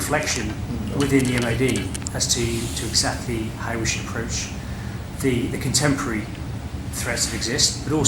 reflection within the MOD as to, to exactly how we should approach the, the contemporary threats that exist, but